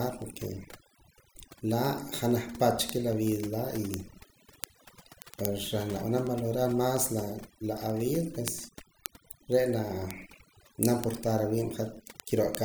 porque laa' janaj pach qa la vida laa' y reh na b'anam valorar más la avida pues re' na na portar awiib' kiro' aka